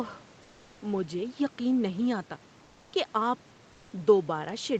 مجھے یقین نہیں آتا کہ آپ دوبارہ شیڈول